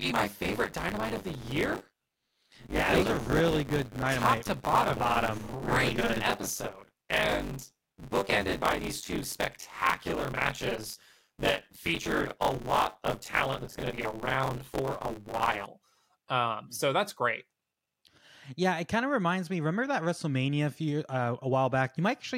my favorite dynamite of the year yeah like, it was a really good dynamite top to bottom, top to bottom really good episode and bookended by these two spectacular matches that featured a lot of talent that's going to be around for a while. Um, so mm-hmm. that's great. Yeah, it kind of reminds me. Remember that WrestleMania a few uh, a while back? You might actually